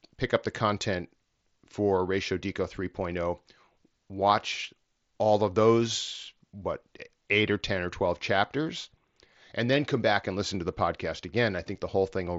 pick up the content for Ratio Deco 3.0, watch all of those, what, eight or 10 or 12 chapters, and then come back and listen to the podcast again. I think the whole thing will